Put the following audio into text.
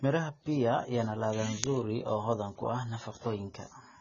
Miraha pear yana ladha nzuri oo hodan ku ah nafaqooyinka.